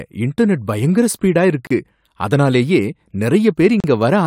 internet பயங்கர ஸ்பீடா இருக்கு, அதனாலேயே நிறைய பேர் இங்க வர